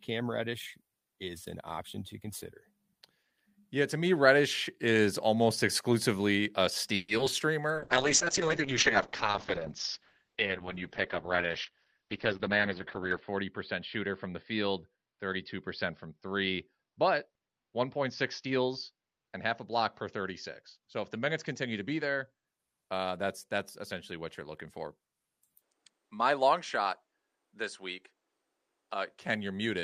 Cam Reddish is an option to consider. Yeah, to me, Reddish is almost exclusively a steal streamer. At least that's the only thing you should have confidence in when you pick up Reddish, because the man is a career 40% shooter from the field, 32% from three. But 1.6 steals and half a block per 36. So if the minutes continue to be there, uh, that's that's essentially what you're looking for. My long shot this week, uh, Ken, you're muted.